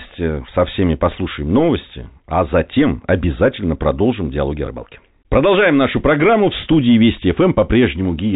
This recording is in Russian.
вместе со всеми послушаем новости, а затем обязательно продолжим диалоги о рыбалке. Продолжаем нашу программу. В студии Вести ФМ по-прежнему Гия